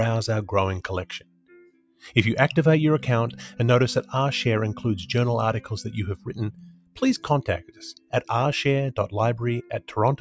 browse our growing collection. If you activate your account and notice that rshare includes journal articles that you have written, please contact us at rshare.library at